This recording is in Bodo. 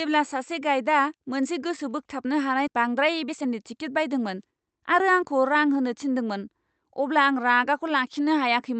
जेब्ला सासे गाइडा मोनसे गोसो बोगथाबनो हानाय बांद्राय बेसेननि टिकेट बायदोंमोन आरो आंखौ रां होनो थिनदोंमोन, अब्ला आं रागाखौ लाखिनो हायाखैमोन!